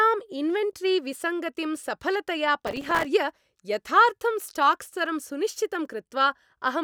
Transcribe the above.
इन्वेन्टरीविसङ्गतिं सफलतया परिहार्य, यथार्थं स्टाक् स्तरं सुनिश्चितं कृत्वा अहं